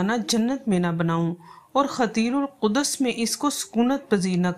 جنت میں نہ بناؤں اور خطیر القدس میں اس کو سکونت پذیر نہ